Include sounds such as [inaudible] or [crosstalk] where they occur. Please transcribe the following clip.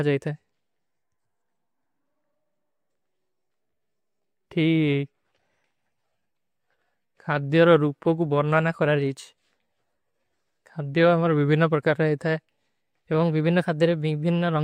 ଜାଈତା ହୈ। [hesitation] ଠୀକ [hesitation] ଖାଦ୍ଯୋ ରୋ ରୂପୋ କୋ ବର୍ନାନା କରା ଜାଈଚୀ। ଖାଦ୍ଯୋ ଆମେଂ ଵିଭୀନା ପରକାର ଜାଈତା ହୈ। ଏବଂଗ ଵିଭୀନା ଖାଦ୍ଯୋରେ ଵିଭୀନା